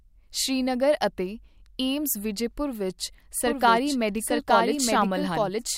ਸ੍ਰੀਨਗਰ ਅਤੇ ਏਮਜ਼ ਵਿਜੈਪੁਰ ਵਿੱਚ ਸਰਕਾਰੀ ਮੈਡੀਕਲ ਕਾਲਜ ਸ਼ਾਮਲ ਹਨ।